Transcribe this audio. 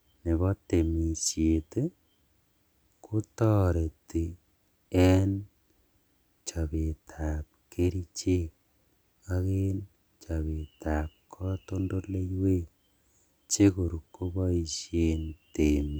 nebo tenushet ii kotoreti en chobetsb kerichek ok en chobetab kotondoleiwek chekor koboishen temik,